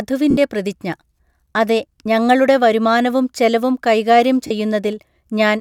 വധുവിന്റെ പ്രതിജ്ഞഃ അതെ, ഞങ്ങളുടെ വരുമാനവും ചെലവും കൈകാര്യം ചെയ്യുന്നതിൽ ഞാൻ